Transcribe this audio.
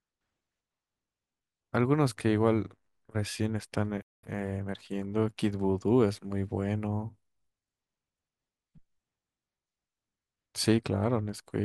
Algunos que igual recién están eh, emergiendo. Kid Voodoo es muy bueno. Sí, claro, Nesquik.